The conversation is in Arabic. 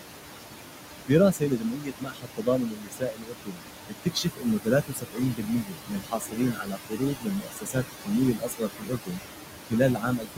دراسة لجمعية معهد تضامن النساء الأردني بتكشف أنه 73% من الحاصلين على قروض من مؤسسات التمويل الأصغر في الأردن خلال عام